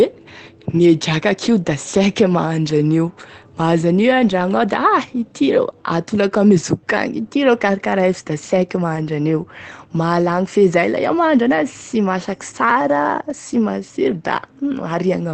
Gne drakaky io da sy haiko e mahandro anao, mahazo an'io iay an-dragno ao da ity ro, atolako ame zokiko agny, ty ro karakary fa da sy aiko e mahandro an'io, malagny feizay la iaho e mahandro an'azy, sy masaky sara, sy masiro da ariagny